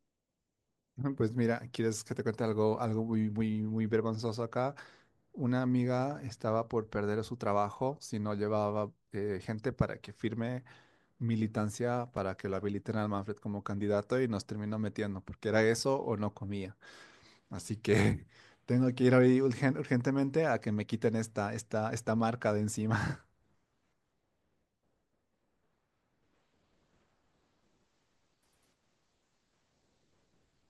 Pues mira, ¿quieres que te cuente algo, algo muy, muy, muy vergonzoso acá? Una amiga estaba por perder su trabajo si no llevaba eh, gente para que firme militancia para que lo habiliten al Manfred como candidato y nos terminó metiendo, porque era eso o no comía. Así que tengo que ir hoy urgen- urgentemente a que me quiten esta, esta, esta marca de encima.